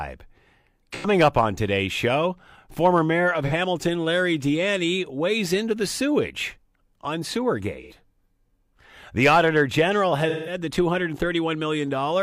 Coming up on today's show, former mayor of Hamilton, Larry Di Ianni, weighs into the sewage on Sewergate. The Auditor General has the $231 million